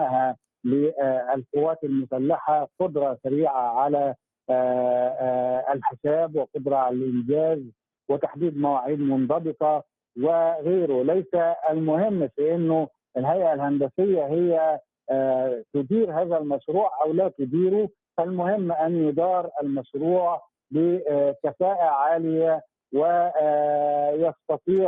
للقوات المسلحة قدرة سريعة على آه، آه، الحساب وقدره على الانجاز وتحديد مواعيد منضبطه وغيره ليس المهم في انه الهيئه الهندسيه هي آه، تدير هذا المشروع او لا تديره فالمهم ان يدار المشروع بكفاءه عاليه ويستطيع